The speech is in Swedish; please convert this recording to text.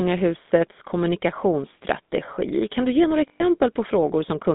kungahusets kommunikationsstrategi. Kan du ge några exempel på frågor som